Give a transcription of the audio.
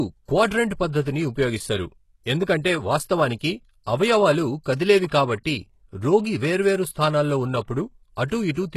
quadrant పద్ధతిని ఉపయోగిస్తారు, ఎందుకంటే వాస్తవానికి, అవయవాలు కదిలేవి కాబట్టి రోగి వేర్వేరు స్థానాల్లో ఉన్నప్పుడు అటూఇటూ